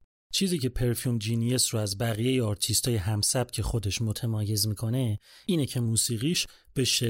چیزی که پرفیوم جینیس رو از بقیه های همسب که خودش متمایز میکنه اینه که موسیقیش به